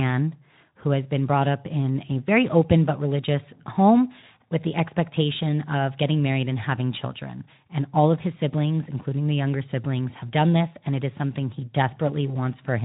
man who has been brought up in a very open but religious home with the expectation of getting married and having children. And all of his siblings, including the younger siblings, have done this, and it is something he desperately wants for